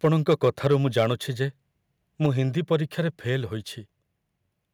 ଆପଣଙ୍କ କଥାରୁ ମୁଁ ଜାଣୁଛି ଯେ ମୁଁ ହିନ୍ଦୀ ପରୀକ୍ଷାରେ ଫେଲ୍ ହୋଇଛି,